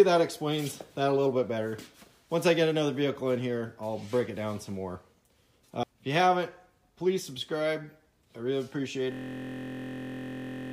that explains that a little bit better. Once I get another vehicle in here, I'll break it down some more. Uh, if you haven't, please subscribe. I really appreciate